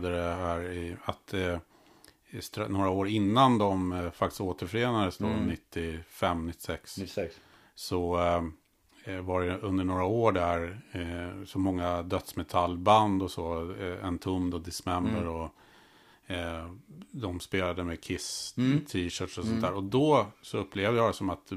det här, att eh, några år innan de eh, faktiskt återförenades då, mm. 95, 96. 96. Så eh, eh, var det under några år där eh, så många dödsmetallband och så, eh, Entombed och Dismember mm. och Eh, de spelade med Kiss-t-shirts mm. och sånt mm. där. Och då så upplevde jag det som att